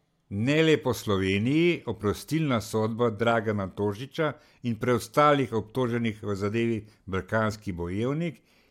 Ne le po Sloveniji, oprostilna sodba Dragana Tošića in preostalih obtoženih v zadevi Balkanski bojevnik,